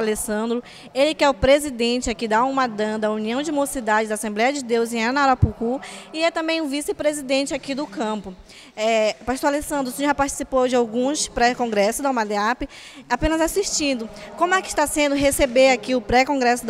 Alessandro, ele que é o presidente aqui da Umadan, da União de Mocidades da Assembleia de Deus em Anarapucu, e é também o vice-presidente aqui do campo. É, pastor Alessandro, o senhor já participou de alguns pré-congressos da UMADEAP, apenas assistindo. Como é que está sendo receber aqui o pré-congresso da